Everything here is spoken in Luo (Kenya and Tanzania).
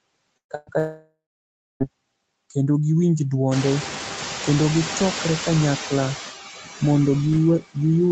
kaka kendo giwinj duonde, kendo gichokre kanyakla mondo giyud